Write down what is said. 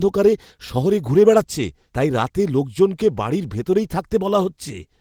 অন্ধকার শহরে ঘুরে বেড়াচ্ছে। তাই রাতে লোকজনকে বাড়ির ভিতরেই থাকতে বলা হচ্ছে।